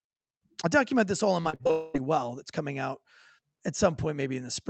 I document this all in my book well. That's coming out at some point, maybe in the